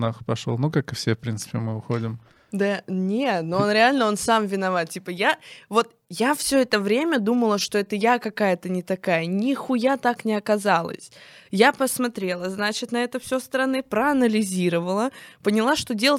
Нахуй пошел. Ну, как и все, в принципе, мы уходим. Да не, но он реально, он сам виноват. Типа я, вот я все это время думала, что это я какая-то не такая. Нихуя так не оказалось. Я посмотрела, значит, на это все стороны, проанализировала, поняла, что дело-то